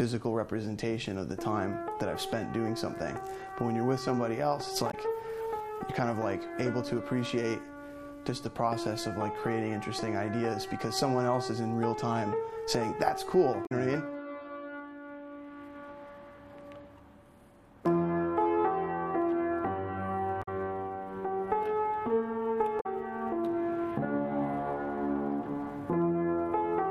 physical representation of the time that I've spent doing something. But when you're with somebody else, it's like you're kind of like able to appreciate just the process of like creating interesting ideas because someone else is in real time saying that's cool, know what I mean?